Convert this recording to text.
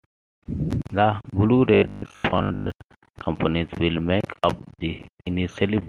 The Blu-ray Disc Founder companies will make up the initial